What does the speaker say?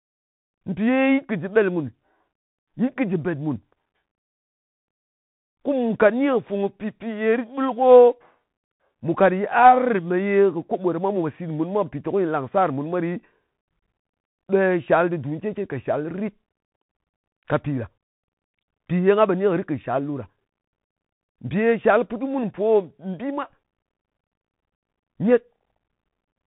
Mpì ye yɨt kɨ jɨ ɓel mùn. Yɨt kɨ jɨ bet mùn. Ko mu ka ni kɨ pi ye rit ɓul ko mù kat yiar me ye mɨ koɓo ɗa mwa, mwà sit mun mwa, mpìteko nyɨ làngsar mun mwa ɗɨ, ɓe shal dùn ket-ket ka. Shal rit ka pi ɗa. Pi ye nga pò ni kɨ̀ rit kɨ shal ɗo ɗa. Mpì ye shal put kɨ mun mpo mbi mwa nyet.